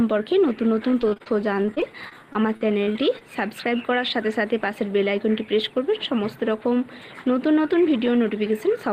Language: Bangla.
সম্পর্কে নতুন নতুন তথ্য জানতে আমার চ্যানেলটি সাবস্ক্রাইব করার সাথে সাথে পাশের বেল আইকনটি প্রেস করবেন সমস্ত রকম নতুন নতুন ভিডিও নোটিফিকেশন